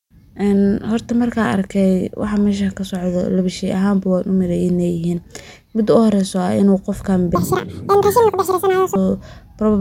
Een horta markan arko waxa meshaan kasocdo laba shey ahan inay yihiin, lakini wa mel becshira ah, een rashiin ayu kashageysanaya